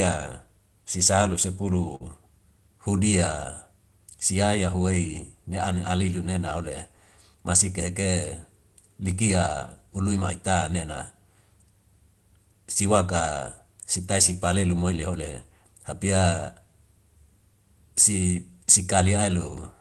kaitia si salu sepulu hudia sia yahuwei ne an alidu nena ole masik kehkehe likia ului ma ikta anena siwaka sitai sik palelu moi le ole hapia si sikali ailu